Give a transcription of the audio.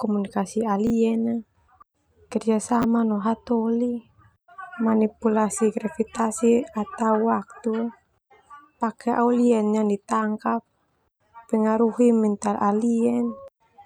komunikasi Alien, kerjasama no hatoli Alien, manipulasi gavitasi atau waktu, pakai Alien yang ditangkap, pengaruhi mental alien